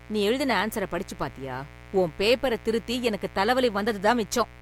நீ எழுதின ஆன்ஸர படிச்சு பாத்தியா? உன் பேப்பர திருத்தி எனக்குத் தலவலி வந்தது தான் மிச்சம்